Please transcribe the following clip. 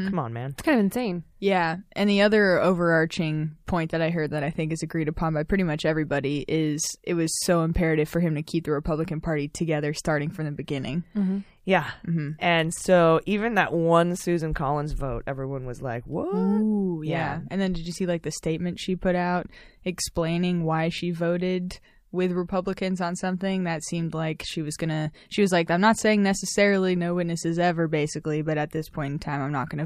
Come on, man. It's kind of insane. Yeah. And the other overarching point that I heard that I think is agreed upon by pretty much everybody is it was so imperative for him to keep the Republican Party together starting from the beginning. Mm-hmm. Yeah. Mm-hmm. And so even that one Susan Collins vote, everyone was like, "Whoa, yeah. yeah. And then did you see like the statement she put out explaining why she voted? with Republicans on something that seemed like she was gonna. She was like, I'm not saying necessarily no witnesses ever, basically, but at this point in time, I'm not gonna